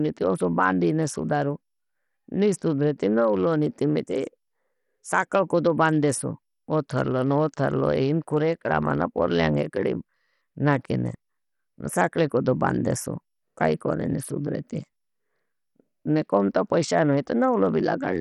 निती, ओसो बांध दीने सुधारू, निष्टु सुद्रेती, नोलो निती, में ती साकल कोड़ो बांध देशू। ओ थरलो, न ओ थरलो, इन खुर हेकड़ा माना, प पाई कोड़ेने सुध्रेती, निकोंत पैशा नोईत, न ओ लोबी लगाण